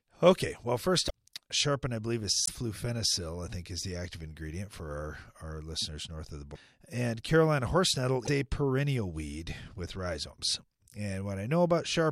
Okay, well, first sharpen, I believe, is saflufenicil, I think, is the active ingredient for our, our listeners north of the And Carolina horse nettle a perennial weed with rhizomes. And what I know about Sharpen